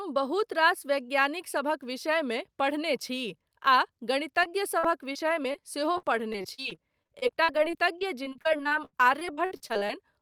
बहुत रास वैज्ञानिकसभक विषयमे पढ़ने छी आ गणितज्ञसभक विषयमे सेहो पढ़ने छी, एकटा गणितज्ञ जिनकर नाम आर्यभट्ट छलनि